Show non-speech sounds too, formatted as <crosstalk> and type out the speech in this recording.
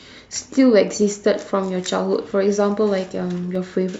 <breath> still existed from your childhood for example like um your favourite